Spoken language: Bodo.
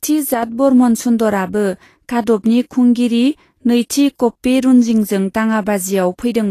जाटवर्मन सुन्दराबो कादबनि खुंगिरि नैथि क'प्पेरुनजिंजों दाङाबाजियाव फैदोंमोन।